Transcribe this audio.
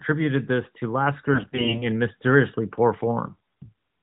attributed this to Lasker's being in mysteriously poor form.